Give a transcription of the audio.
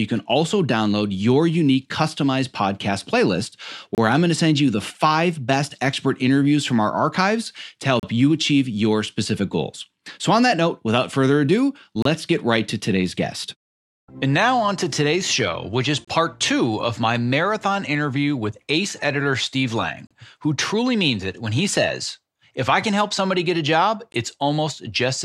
you can also download your unique customized podcast playlist where I'm going to send you the five best expert interviews from our archives to help you achieve your specific goals. So, on that note, without further ado, let's get right to today's guest. And now on to today's show, which is part two of my marathon interview with ace editor Steve Lang, who truly means it when he says, if I can help somebody get a job, it's almost just